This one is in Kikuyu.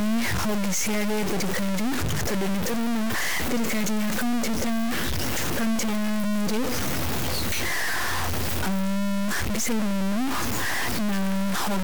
nĩ honge cia gĩthirikari tondũ nĩ tũrona thirikari ya kauntĩ ta kauntĩ ya Nyĩrĩ mbica-inĩ ĩno na honge